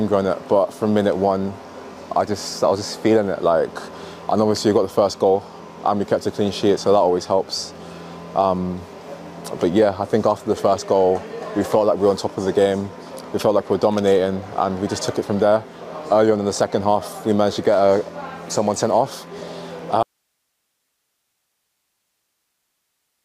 on it, but from minute one, I just I was just feeling it. Like, and obviously we got the first goal, and we kept a clean sheet, so that always helps. Um, but yeah, I think after the first goal, we felt like we were on top of the game. We felt like we were dominating, and we just took it from there. Early on in the second half, we managed to get uh, someone sent off. Um,